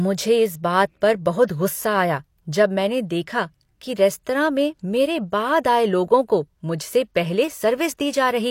मुझे इस बात पर बहुत गुस्सा आया जब मैंने देखा कि रेस्तरां में मेरे बाद आए लोगों को मुझसे पहले सर्विस दी जा रही